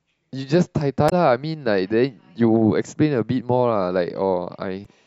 you just tai-tai lah I mean like then you explain a bit more lah like oh I